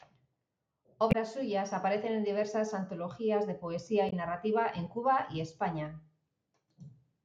Obras suyas aparecen en diversas antologías de poesía y narrativa en Cuba y España.